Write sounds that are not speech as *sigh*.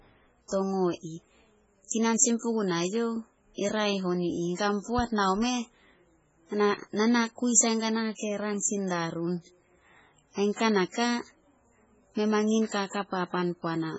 to ngo ih. Kinan sin pugunai youh, e raeh on yu ih. Kan poat nao meh, *unintelligible* na kui sai guai nasash ke rang sin dia run. Aih kanaka mei mangin kaka papan puana